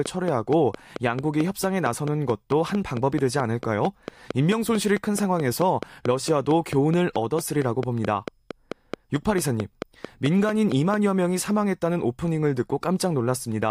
철회하고 양국이 협상에 나서는 것도 한 방법이 되지 않을까요? 인명 손실이 큰 상황에서 러시아도 교훈을 얻었으리라고 봅니다. 6824님, 민간인 2만여 명이 사망했다는 오프닝을 듣고 깜짝 놀랐습니다.